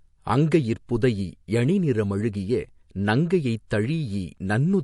அங்கையிற் புதைஇ யணிநிற மழுகிய நங்கையைத் தழீஇ நன்னுத